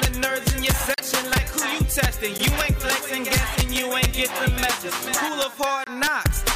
section like who you testing. You ain't flexing, guessing, you ain't get the message. Cool of hard knocks.